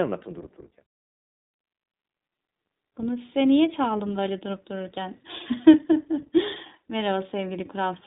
anlattım durup dururken? Bunu size niye çaldım böyle durup dururken? Merhaba sevgili Kuralsız